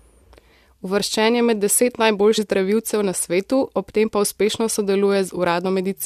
Uvrščen je med deset najboljših zdravilcev na svetu, ob tem pa uspešno sodeluje z uradno